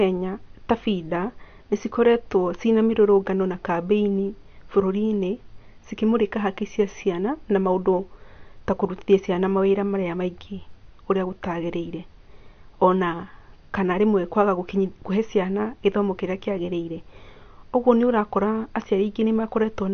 Kenya ta FIDA, nĩ cikoretwe cina mĩrũrũngano na kambĩ-inĩ bũrũrinĩ cikĩmũrĩka haki cia ciana na maũndũ ta kũrũtithia ciana mawĩra marĩa maingĩ ũrĩa ũtagĩrĩire ona rĩmwe kwaga kũhe ciana gĩthomo kĩrĩa kĩagĩrĩire. Ũguo nĩũrakora aciari aingĩ nĩ makoretwo